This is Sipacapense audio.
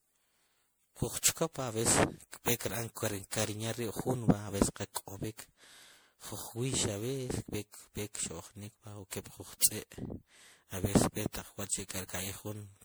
Kuj chkop a veces ver kerb'an encariñar rib' jun a veces kal kk'ob'ik ju wix a a veces pe kxojnik kep juq tzi' a veces b'e taq wachi' taq ke'r kayij jun